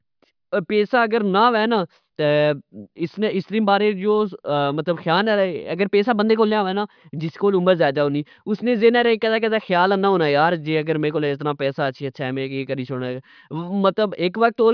،پیسا اگر نا وہ نا ،مطلب پیسا جس بندے کول نا وہہ نا جس کول عمر ذئدہ ہونی اس نے ذہنہ کدہہ کدہ خیال آنا ہونا یار اگر میرے کول اتنا پیسا اچھی گچھہ میں اے کری چھوڑا، مطلب اک وقت ہول